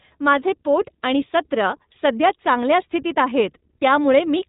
माझे पोट आणि सत्र सध्या चांगल्या स्थितीत आहेत त्यामुळे मी